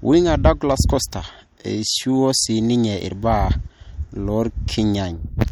Winga Douglas Costa eishiuo sininye irbaa lonkirnyany.